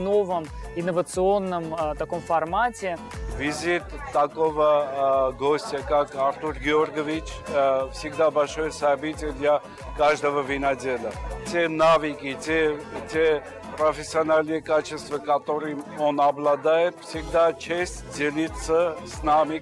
новом инновационном э, таком формате. Визит такого э, гостя, как Артур Георгиевич, э, всегда большое событие для каждого винодела. Те навыки, те, те профессиональные качества, которым он обладает, всегда честь делиться с нами,